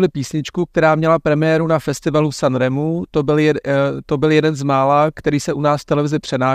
písničku, která měla premiéru na festivalu Sanremu. To byl, jed, eh, to byl jeden z mála, který se u nás v televizi přenášel